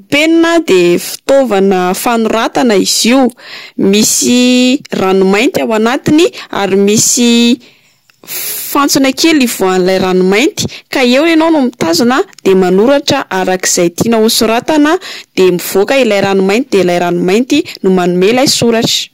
penina de fitaovana fanoratana izy Io misy rano mainty ao anatiny ary misy fantsona kely hivoahan'ilay rano mainty ka eo ianao no mitazona de manoratra arak'izay tianao ho soratana de mivoaka ilay rano mainty de ilay rano mainty no manome ilay soratra.